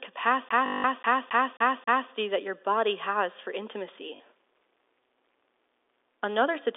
capacity that your body has for intimacy. Another